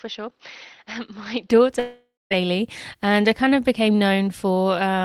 for sure. my daughter Bailey, and I kind of became known for um,